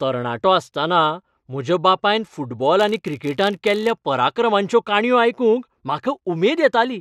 तरणाटो आसतना म्हज्या बापायन फुटबॉल आनी क्रिकेटांत केल्ल्या पराक्रमांच्यो काणयो आयकूंक म्हाका उमेद येताली.